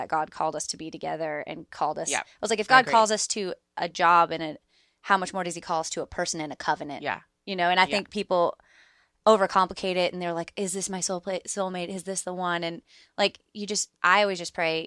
that God called us to be together and called us. Yeah. I was like if God calls us to a job and a how much more does he call us to a person in a covenant? Yeah. You know, and I think people overcomplicate it and they're like is this my soul play- soulmate is this the one and like you just i always just pray